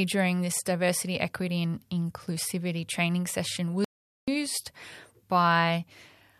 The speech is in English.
during this diversity, equity, and inclusivity training session was used by